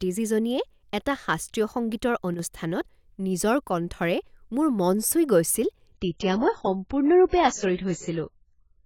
ভতিজীজনীয়ে এটা শাস্ত্ৰীয় সংগীতৰ অনুষ্ঠানত নিজৰ কণ্ঠৰে মোৰ মন চুই গৈছিল তেতিয়া মই সম্পূৰ্ণৰূপে আচৰিত হৈছিলোঁ।